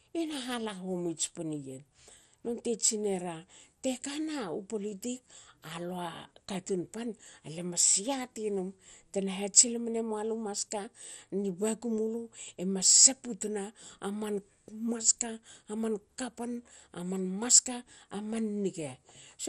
ena lala homi jpni yen."Nonte tsinera tekana u politik alua katun pan akue mas yatinum te na hatsil mne malu maska ni bakuu mulu emas saputna man maska man kapan aman maska man niga. So